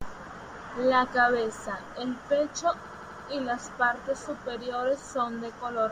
La cabeza, el pecho y las partes superiores son de color